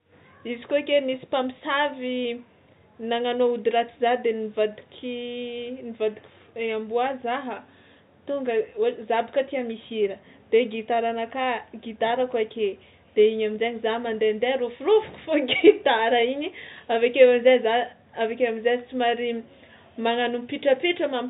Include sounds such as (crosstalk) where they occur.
Izy koa ke nisy mpamosavy nagnano ody ratsy za de nivadiky nivadika f- e- amboa zaha, tonga hoe za bôka tia mihira de gitaranakahy gitarako ake, de igny amin-jainy za mandehandeha rôforofoko fao (laughs) gitara igny avy akeo am'zay za avy akeo am'zay somary magnano mipitrapitra